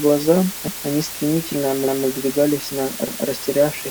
глаза, они стремительно надвигались на растерявшихся